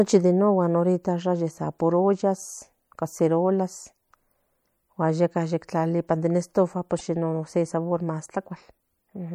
nochi de non ahorita sa puro olla caserolas guan yeka tlaliaya ipan in tufa pues ocse sabor in tlacual